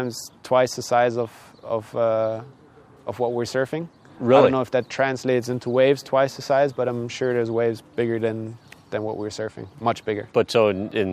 twice the size of, of, uh, of what we're surfing. Really? I don't know if that translates into waves twice the size, but I'm sure there's waves bigger than, than what we're surfing, much bigger. But so in,